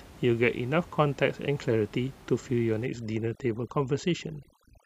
you'll get enough context and clarity to fuel your next dinner table conversation